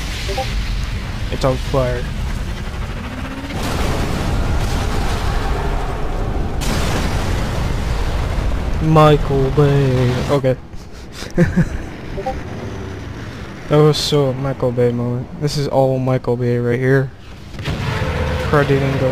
It's on fire. Michael Bay. Okay. that was so Michael Bay moment. This is all Michael Bay right here. Credit goes